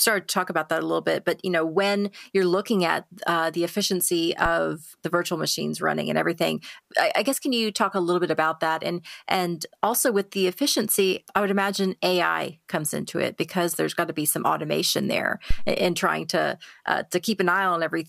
started to talk about that a little bit but you know when you're looking at uh, the efficiency of the virtual machines running and everything I, I, guess can you talk a little bit about that and and also with the efficiency i would imagine ai comes into it because there's got to be some automation there in, in trying to uh, to keep an eye on